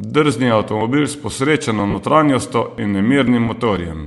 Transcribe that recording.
Drzni avtomobil s posrečeno notranjostjo in nemirnim motorjem.